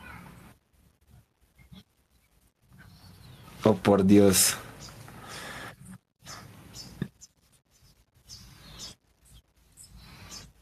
Oh, por Dios.